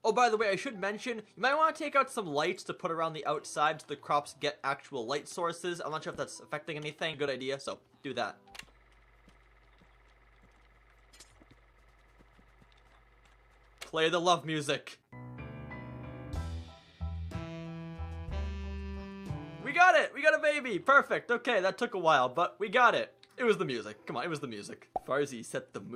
Oh, by the way, I should mention, you might want to take out some lights to put around the outside so the crops get actual light sources. I'm not sure if that's affecting anything, good idea, so do that. Play the love music. We got it! We got a baby! Perfect! Okay, that took a while, but we got it. It was the music. Come on, it was the music. Farzy set the